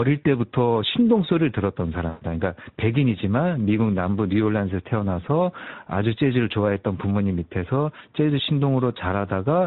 어릴 때부터 신동 소리를 들었던 사람이다. 그러니까 백인이지만 미국 남부 뉴올란스에 태어나서 아주 재즈를 좋아했던 부모님 밑에서 재즈 신동으로 자라다가